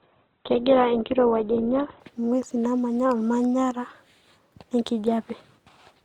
kengira enkirowuaj ainyial ingwesin namaanya olmanayaraa lenkijape.